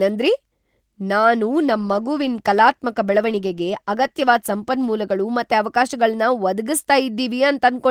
ಏನಂದ್ರಿ?! ನಾನು ನಮ್ ಮಗುವಿನ್ ಕಲಾತ್ಮಕ ಬೆಳವಣಿಗೆಗೆ ಅಗತ್ಯವಾದ್ ಸಂಪನ್ಮೂಲಗಳು ಮತ್ತೆ ಅವಕಾಶಗಳ್ನ ಒದಗಿಸ್ತಾ ಇದ್ದೀವಿ ಅಂತನ್ಕೊಂಡಿದ್ದೆ.